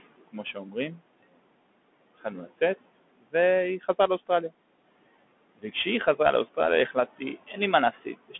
כמו שאומרים, uh, התחלנו לצאת, והיא חזרה לאוסטרליה. וכשהיא חזרה לאוסטרליה החלטתי, אין לי מה להפסיד, יש